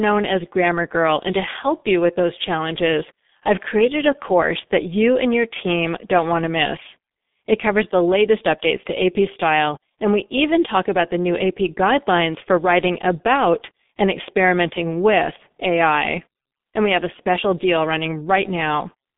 known as Grammar Girl, and to help you with those challenges, I've created a course that you and your team don't want to miss. It covers the latest updates to AP style, and we even talk about the new AP guidelines for writing about and experimenting with AI. And we have a special deal running right now.